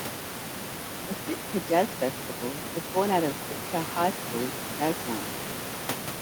The Sitka Jazz Festival was born out of Sitka High School's jazz nights.